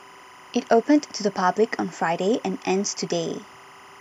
it opened to the public on Friday and ends today